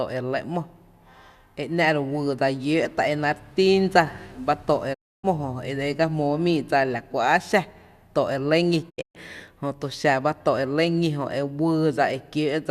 e re lɇ ‘mo, e ‘nⱥ’ re wyydsa lló’ ta e náá’ re tín dsa ba to ‘mo e ga jmóó mii dsa la kú a xá kö e re lɇ ñí kié’ jö tu xa bá to ere lɇ ñí jö e wyy dsa e kióó’